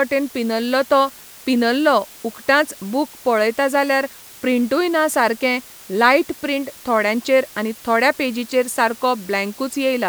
वाटेन पिनल्लो तो पिनल्लो उगटांच बूक पयळता जाल्यार प्रिंटूय ना सारकें लायट प्रिंट थोड्यांचेर आनी थोड्या पेजीचेर सारको ब्लॅकूंच येयलां